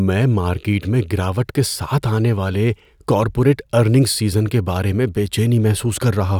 میں مارکیٹ میں گراوٹ کے ساتھ آنے والے کارپوریٹ ارننگز سیزن کے بارے میں بے چینی محسوس کر رہا